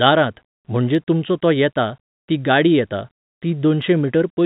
दारांत, म्हणजे तुमचो तो येता, ती गाडी येता, ती दोनशे मीटर